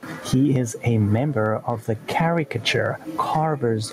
He is a member of Caricature Carvers